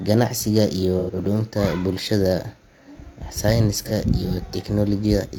ganacsiga iyo culuumta bulshada, culuumta caafimaadka, sayniska iyo tiknoolajiyada,